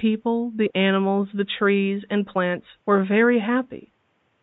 people, the animals, the trees, and plants were very happy.